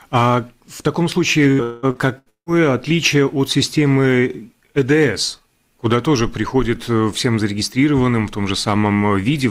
А в таком случае э, какое отличие от системы ЭДС, куда тоже приходит э, всем зарегистрированным в том же самом э, виде